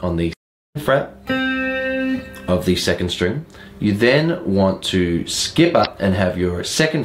on the fret, of the second string. You then want to skip up and have your second